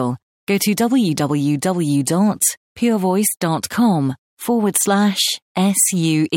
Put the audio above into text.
go to www.peervoice.com forward slash SUE.